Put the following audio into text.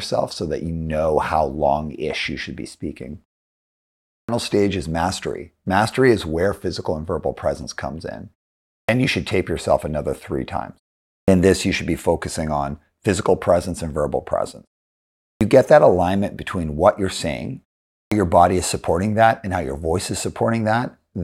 yourself so that you know how long ish you should be speaking. Final stage is mastery. Mastery is where physical and verbal presence comes in. Then you should tape yourself another three times. in this, you should be focusing on physical presence and verbal presence. you get that alignment between what you're saying, your body is supporting that, and how your voice is supporting that,